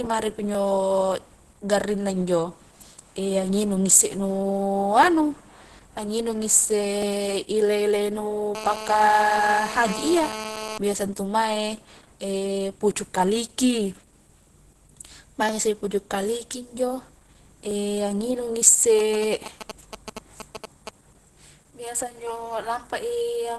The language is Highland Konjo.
mari-maripi njo garringna njo, anginungi isse nu anu anginungi isse ile-ile nu paka haji iya, biasantu mae pucu kaliki, maingi isse pucu kaliki injo anginungi isse biasanjo lampa i